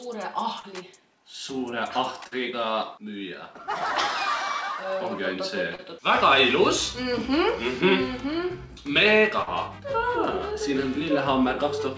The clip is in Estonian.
suure ahli. suure ahtriga müüja äh, ongi ainult see. väga ilus mm. -hmm. Mm -hmm. Mm -hmm. mega. Ah. siin on Lillehammer kaks tuhat